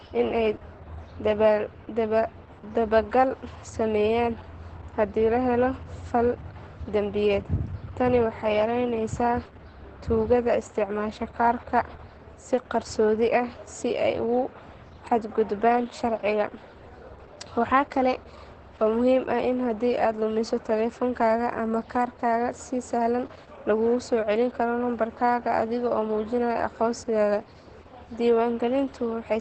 in ay dabagal sameeyaan haddii la helo fal dambiyeed. Tani waxay yaraynaysaa tuugada isticmaasha kaararka si qarsoodi ah si ay ugu xadgudbaan sharciga. Waxaa kaloo muhiim ah in haddii aad lumiso telefoonkaaga ama kaarkaaga, si sahlan laguugu soo celin karo lambarkaaga adiga oo muujinaya aqoonsigaaga. Diiwaangelintu waxay